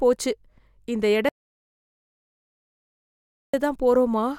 போச்சு, இந்த இடமே தான் போறோமா?